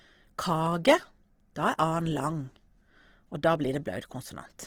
Kage, da er a-en lang, og da blir det blaut konsonant.